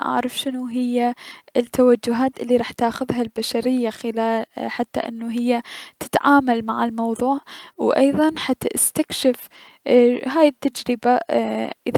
اعرف شنو هي التوجهات الي راح تاخذها البشرية حتى انو هي تتعامل مع الموضوع و ايضا حتى استكشف اي- هاي التجربة اي- اذا